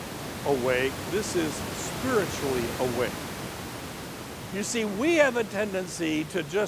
awake, this is spiritually awake. You see, we have a tendency to just